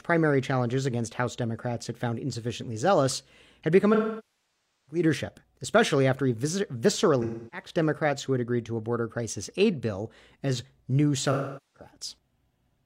primary challenges against House Democrats it found insufficiently zealous, had become leadership, especially after he vis- viscerally Democrats who had agreed to a border crisis aid bill as new Southern Democrats.